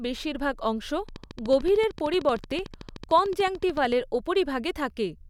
বেশিরভাগ অংশ গভীরের পরিবর্তে কনজাংক্টিভালের ওপরিভাগে থাকে।